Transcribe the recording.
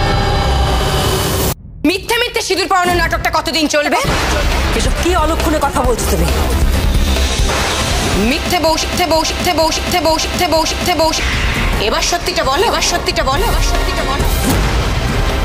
মিথ্যে মিথ্যে সিঁদুর পড়ানোর নাটকটা কতদিন চলবে এসব কি অলক্ষণে কথা বলছো তুমি মিথ্যে বউ এবার সত্যিটা বলো এবার সত্যিটা বলো এবার সত্যিটা বলো